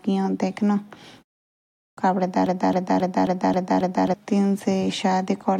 एक देखनोक। आपदे अंधेरे तिनू से